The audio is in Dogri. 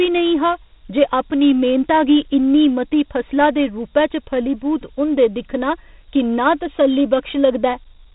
बी नेईं हा जे अपनी मेह्नता गी इन्नी मती फसला दे रूपै च फलीभूत होंदे दिक्खना किन्ना तसल्लीबख्श लगदा ऐ।